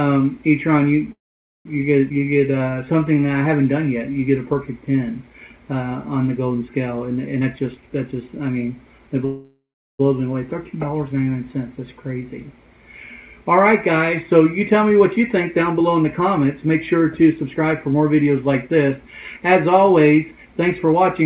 um, Etron, you you get you get uh, something that I haven't done yet. You get a perfect ten uh, on the golden scale, and and that's just that's just I mean it blows me away. Thirteen dollars ninety nine cents. That's crazy. All right, guys. So you tell me what you think down below in the comments. Make sure to subscribe for more videos like this. As always, thanks for watching.